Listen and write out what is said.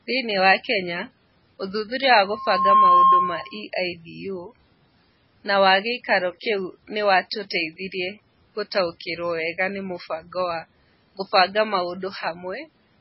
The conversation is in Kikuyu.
Thĩinĩ wa Kenya, ũthuthuria wa kũbanga maũndũ wa EIDU na wa gĩikaro kĩu nĩ watũteithirie gũtaũkĩrũo wega nĩ mũbango wa "kũbanga maũndũ hamwe